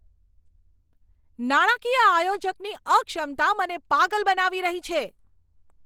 નાણાકીય આયોજકની અક્ષમતા મને પાગલ બનાવી રહી છે!